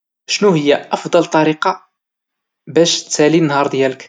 شنوهيا افضل طريقة باش تسالي النهار دي؟